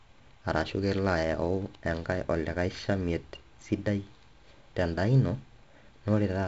arashu kelo ayau olikae shaimie sidai tendaa ino, ore